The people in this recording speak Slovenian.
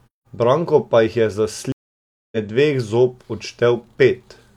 Branko pa jih je za slikanje dveh zob odštel pet.